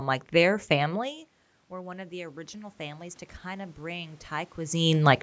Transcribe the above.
like their family were one of the original families to kind of bring Thai cuisine like